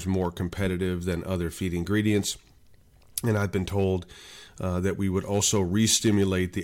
more competitive than other feed ingredients. And I've been told uh, that we would also re-stimulate the